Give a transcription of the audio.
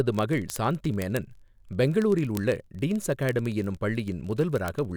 மகள் சாந்தி மேனன், பெங்களூரில் உள்ள டீன்ஸ் அகாடமி என்னும் பள்ளியின் முதல்வராக